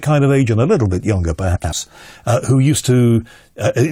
kind of age and a little bit younger perhaps, uh, who used to, uh, in